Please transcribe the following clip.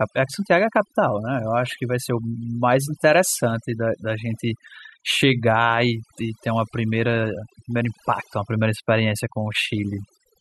Cap- É que Santiago é a capital, né? Eu acho que vai ser o mais interessante da, da gente chegar e, e ter uma primeira, um primeiro impacto, uma primeira experiência com o Chile.